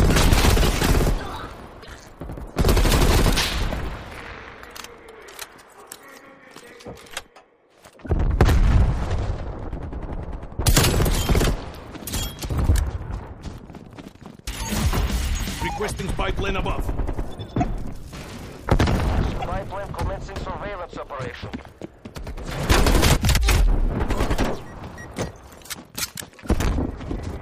plane above. Spy plane commencing surveillance operation.